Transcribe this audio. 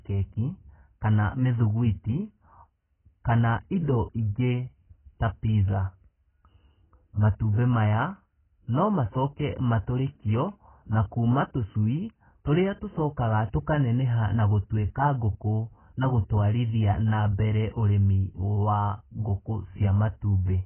keki, kana mĩthuguiti, kana indo ingĩ ta Pizza. Matumbĩ maya no macoke matũrĩkio na kuma tũcui tũrĩa tũcokaga tũkaneneha tũgatuĩka ngũkũ, na gũtwarithia na mbere ũrĩmi wa ngũkũ cia matumbĩ.